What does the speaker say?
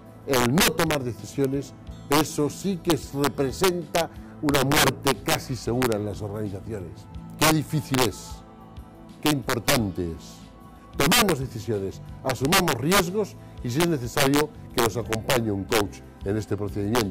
El no tomar decisiones eso sí que representa una muerte casi segura en las organizaciones. Qué difícil es, qué importante es. Tomemos decisiones, asumamos riesgos y si es necesario que nos acompañe un coach en este procedimiento.